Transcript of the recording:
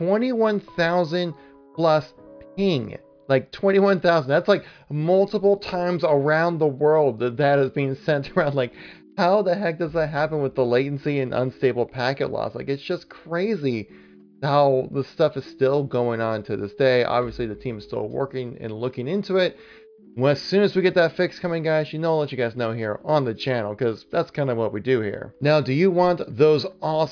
21,000 plus ping like 21,000. That's like multiple times around the world that that is being sent around. Like, how the heck does that happen with the latency and unstable packet loss? Like, it's just crazy how the stuff is still going on to this day. Obviously, the team is still working and looking into it. Well, as soon as we get that fix coming, guys, you know, I'll let you guys know here on the channel because that's kind of what we do here. Now, do you want those awesome